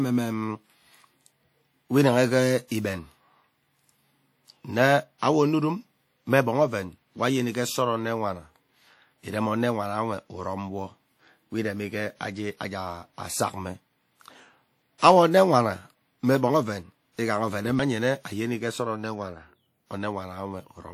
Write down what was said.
mm we nehee gee igben nne awo onumum mme gbong oven wa yene gee sot onowana irem gee agee agaa sakme owo onewana mee gbong oven ighaha ovene yemene onewana onewane